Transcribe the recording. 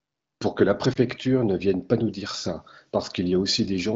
Pour que la préfecture ne viennent pas nous dire ça, parce qu’il y aussi des gens